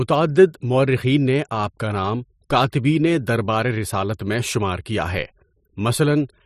متعدد موٴرخین نے آپ کا نام کاتبینِ دربار رسالت میں شمار کیا ہے، مثلا